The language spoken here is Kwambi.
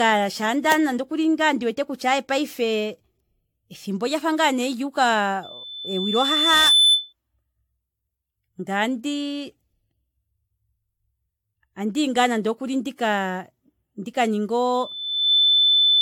shaa ngaa nande okuli ndi wete kutya ethimbo olyuuka, owili ohaha, ndaa ndihi ngaa nande okuli ndika ningoo,